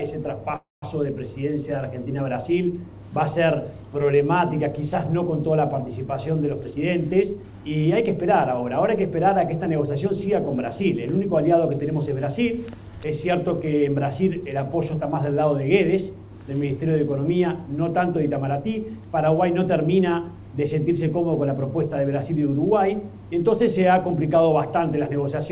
ese traspaso de presidencia de Argentina a Brasil va a ser problemática, quizás no con toda la participación de los presidentes, y hay que esperar ahora, ahora hay que esperar a que esta negociación siga con Brasil. El único aliado que tenemos es Brasil. Es cierto que en Brasil el apoyo está más del lado de Guedes, del Ministerio de Economía, no tanto de Itamaraty. Paraguay no termina de sentirse cómodo con la propuesta de Brasil y de Uruguay. Entonces se ha complicado bastante las negociaciones